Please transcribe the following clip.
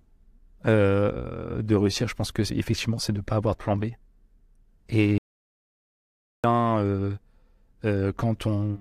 euh, de réussir, je pense que effectivement, c'est de ne pas avoir de plan B. Et viens, euh, euh, quand ton